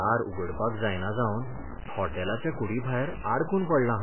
दार उगडपाक जायना जावन हॉटेलाच्या कुडीभायर आडकून पडलां